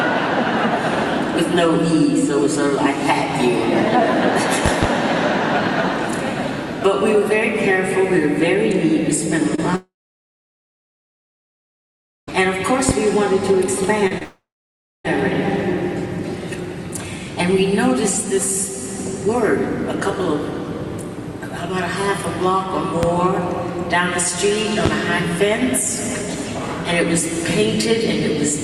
With no E, so it was sort of like hack you. but we were very careful, we were very neat, we spent a lot And of course we wanted to expand our vocabulary. And we noticed this word a couple of, about a half a block or more down the street on a high fence and it was painted and it was